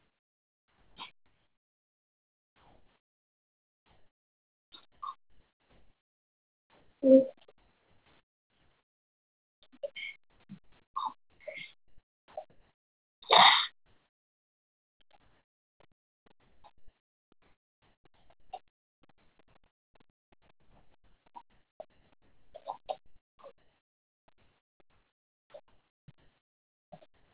Thank mm. you.